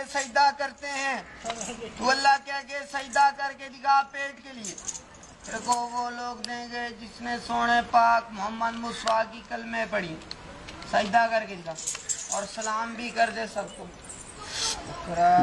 सजदा करते हैं तो अल्लाह के आगे सजदा करके दिखा पेट के लिए तेरे को वो लोग देंगे जिसने सोने पाक मोहम्मद मुस्वा की कलमे पढ़ी सजदा करके दिखा और सलाम भी कर दे सबको